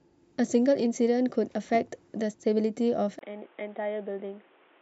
A single incident could affect the stability of an entire building